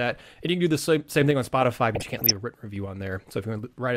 that. And you can do the same, same thing on Spotify, but you can't leave a written review on there. So if you want to write